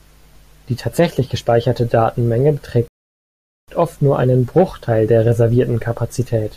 Die tatsächlich gespeicherte Datenmenge beträgt oft nur einen Bruchteil der reservierten Kapazität.